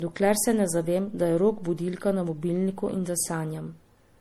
Dokler se ne zavem, da je rog budilka na mobilniku in da sanjam.